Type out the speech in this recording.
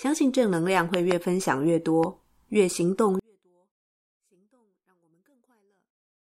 相信正能量会越分享越多，越行动越多，行动让我们更快乐。